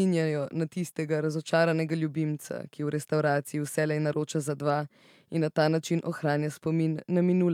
spominjajo na tistega razočaranega ljubimca, ki v restavraciji vselej naroča za dva in na ta način ohranja spomin na minule